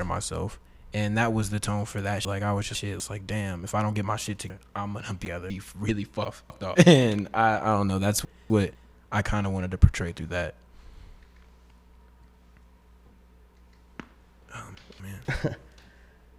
of myself. And that was the tone for that shit. Like I was just like, damn, if I don't get my shit together, I'm gonna be really fucked off. and I, I don't know. That's what I kind of wanted to portray through that. Oh man.